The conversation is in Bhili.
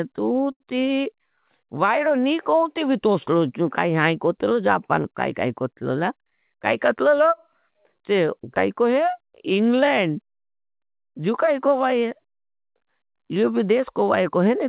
तू ती वाइड़ो नी कोई ती भी तोसलो । जू काई हाई कोतलो जापान काई काई कोतलो लाग। काई काई कोई पूर्या मिचे ना। हमें इंग्लेंड कोई पूर्या मिचे नावनी बुलते आभेने